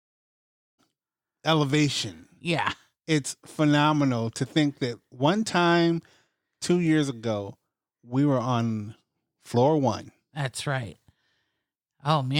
in the elevation. Yeah. It's phenomenal to think that one time, two years ago, we were on floor one. That's right. Oh,